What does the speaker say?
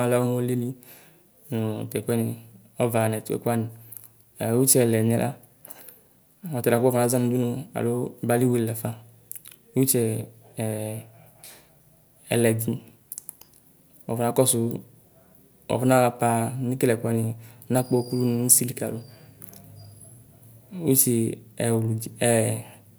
umolibi nuu tɛkuɛni ɔvaa nu tɛkuɛni. a utsɛlɛ miɛ la ɔtala ku wuafɔnaʒa nudunu aloo baliwe lafa. Utsɛɛ ɛ ɛlɛdi awuafɔna kɔsu, wuafɔnaɣapa nekeleɛkuni, nakpɔ ukuluni nusili kalu. Utsii ɛwludu ɛ